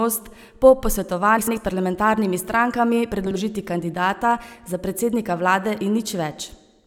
po posvetovanjih s parlamentarnimi strankami predložiti kandidata za predsednika vlade in nič več.